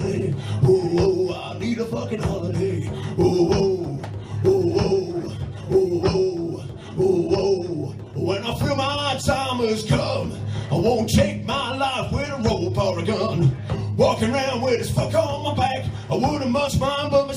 Oh, oh I need a fucking holiday. Oh, oh. oh. come. I won't take my life with a rope or a gun. Walking around with this fuck on my back. I would have munched mine, but my